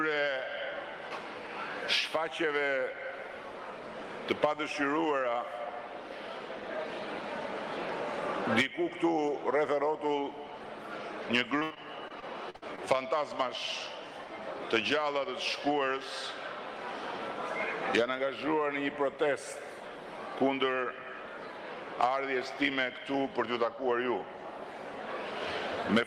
shfaqeve të padëshiruara Diku këtu retherotu një grup fantazmash të gjallat dhe të shkuarës janë angazhruar një protest kunder ardhjes time këtu për të takuar ju. Me